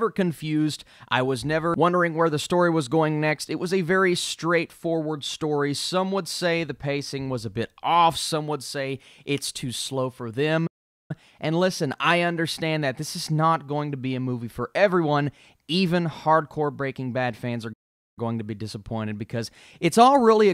confused. I was never wondering where the story was going next. It was a very straightforward story. Some would say the pacing was a bit off, some would say it's too slow for them. And listen, I understand that this is not going to be a movie for everyone even hardcore Breaking Bad fans are going to be disappointed because it's all really